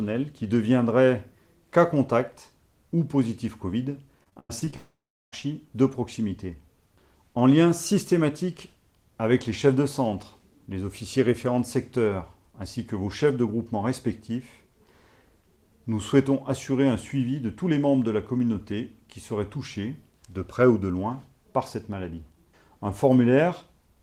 qui deviendrait cas contact ou positif Covid ainsi qu'à hiérarchie de proximité. En lien systématique avec les chefs de centre, les officiers référents de secteur, ainsi que vos chefs de groupement respectifs, nous souhaitons assurer un suivi de tous les membres de la communauté qui seraient touchés, de près ou de loin, par cette maladie. Un formulaire